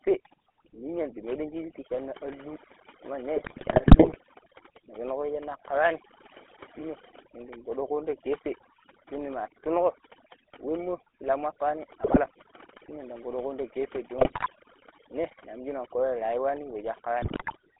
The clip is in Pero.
gefe niyan dinmingikichani alum kuma ne na alumu ne ɓegeno kin yakkobani shine yundi gundei ti gefe duni ma tinugu wemu lana kam kwauni awalam shine donbogoron gefe don ne naminjine kuriwan rayuwanim wujak kayanim